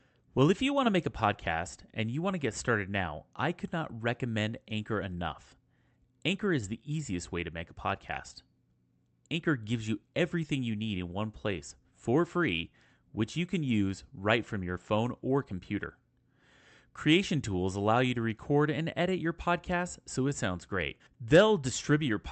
Well, if you want to make a podcast and you want to get started now, I could not recommend Anchor enough. Anchor is the easiest way to make a podcast. Anchor gives you everything you need in one place for free, which you can use right from your phone or computer. Creation tools allow you to record and edit your podcast so it sounds great. They'll distribute your